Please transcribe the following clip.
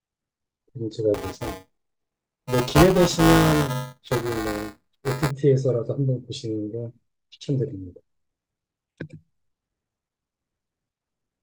문제가 돼서 뭐 기회 되시면 저기 뭐 OTT에서라도 한번 보시는 거 추천드립니다.